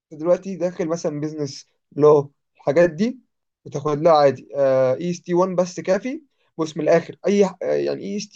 دلوقتي داخل مثلا بيزنس لو الحاجات دي بتاخد لها عادي اي اس تي 1 بس كافي بص من الاخر اي ح- آه، يعني اي اس تي